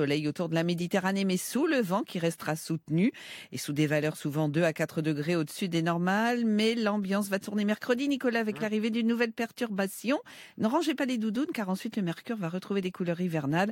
soleil autour de la Méditerranée, mais sous le vent qui restera soutenu et sous des valeurs souvent 2 à 4 degrés au-dessus des normales. Mais l'ambiance va tourner mercredi, Nicolas, avec mmh. l'arrivée d'une nouvelle perturbation. Ne rangez pas les doudounes, car ensuite le mercure va retrouver des couleurs hivernales.